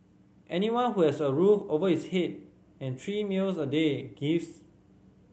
anyone who has a roof over his head and three meals a day gives